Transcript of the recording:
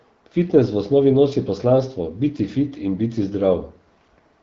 Fitnes v osnovi nosi poslanstvo, biti fit in biti zdrav.